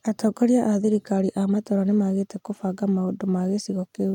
Atongorĩa a thirikari via matũũra nĩ magĩte kubanga maũndũ na gĩcigo kĩu.